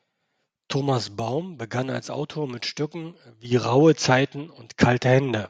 Thomas Baum begann als Autor mit Stücken wie "Rauhe Zeiten" und "Kalte Hände".